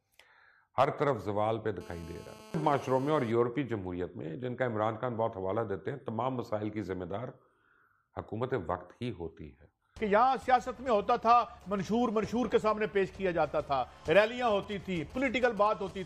हर तरफ जवाल पे दिखाई दे रहा है माशरों में और यूरोपीय जमहूरियत में जिनका इमरान खान बहुत हवाला देते हैं तमाम मसाइल की जिम्मेदार हकूमत वक्त ही होती है कि यहाँ सियासत में होता था मंशूर मंशूर के सामने पेश किया जाता था रैलियां होती थी पॉलिटिकल बात होती